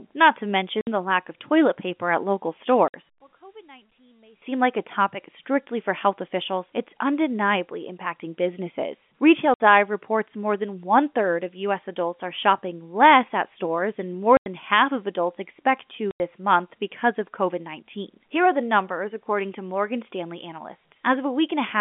not to mention the lack of toilet paper at local stores. While COVID 19 may seem like a topic strictly for health officials, it's undeniably impacting businesses. Retail Dive reports more than one third of U.S. adults are shopping less at stores, and more than half of adults expect to this month because of COVID COVID 19. Here are the numbers according to Morgan Stanley analysts. As of a week and a half